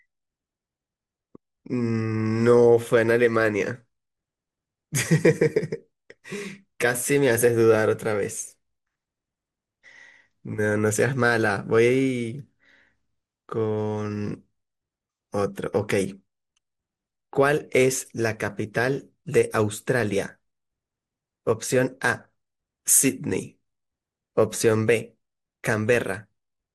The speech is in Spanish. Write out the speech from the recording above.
No fue en Alemania. Casi me haces dudar otra vez. No, no seas mala. Voy con otro. Ok, ¿cuál es la capital de Australia? Opción A, Sydney. Opción B, Canberra.